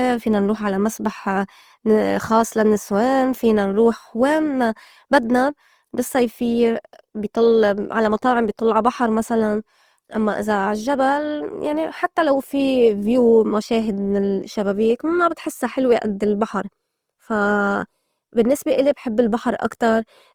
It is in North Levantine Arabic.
فينا نروح على مسبح ن- خاص للنسوان، فينا نروح وين ما بدنا بالصيفيّة بي طُل على مطاعم بي طُل عا بحر مسلاً، أمّا إذا عالجّبل يعني حتى لو في view مشاهد من الشبابيك ما بتحسّا حلوة قد البحر فا بالنّسبة اليي بحب البحر أكتر